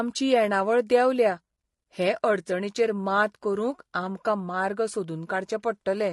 आमची येणावळ देंवल्या ! हे अडचणीचेर मात करूंक आमकां मार्ग सोदून काडचे पडटले.